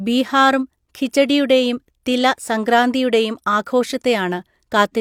ബീഹാറും ഖിചഡിയുടെയും തില സംക്രാന്തിയുടെയും ആഘോഷത്തെയാണു